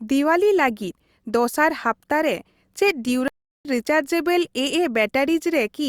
ᱫᱤᱣᱟᱞᱤ ᱞᱟᱹᱜᱤᱫ ᱫᱚᱥᱟᱨ ᱦᱟᱯᱛᱟ ᱨᱮ ᱪᱮᱫ ᱰᱤᱩᱨᱟᱥᱮᱞ ᱨᱤᱪᱟᱨᱡᱮᱵᱚᱞ ᱮᱮ ᱵᱮᱴᱟᱨᱤᱡ ᱨᱮ ᱠᱤ